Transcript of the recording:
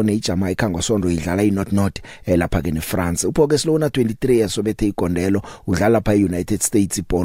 iJamaica ngosonto idlala iNot Not eh, lapha ke neFrance uphoke Sloana 23 yasobethe igondelo udlala lapha eUnited States ibhola